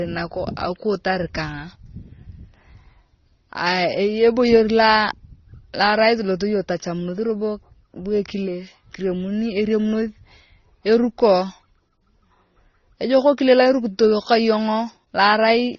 akuutar kang’aaa eyei eboyor lo arai yong tachamunath robo ka ekile enamunota eruko ejok ekile loa erimunothi kayong loarai